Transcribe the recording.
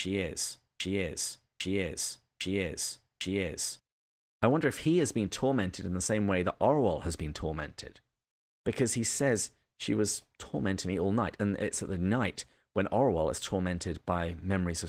she is. I wonder if he has been tormented in the same way that Orual has been tormented. Because he says she was tormenting me all night, and it's at the night when Orual is tormented by memories of